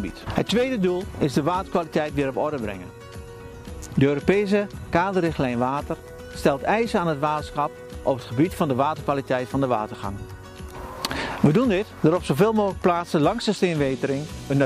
gebied. Het tweede doel is de waterkwaliteit weer op orde brengen. De Europese kaderrichtlijn water stelt eisen aan het waterschap op het gebied van de waterkwaliteit van de watergang. We doen dit door op zoveel mogelijk plaatsen langs de steenwetering een